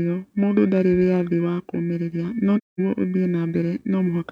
mũndũ ndarĩ wĩyathi wa kũmĩrĩrĩria no nĩgue ũthie na mbere no mũhaka